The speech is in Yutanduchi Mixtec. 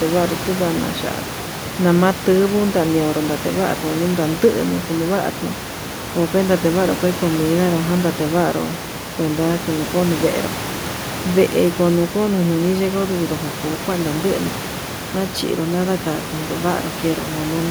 tevaro tunama ya'á nama tenguo ndandioro natevaru no'o, ndantunu kunuvarnuu ho kuenta tevaro ke'e comida nro ján ndatevanru kuenta kon kono venró ve'e kuno kunoni yendu ndoko'o kuanda neno nachinro kanda kuando ndundu va'a kenru nonota'a